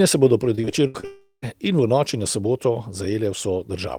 se bodo proti večeru in v noči na soboto zajele vso državo.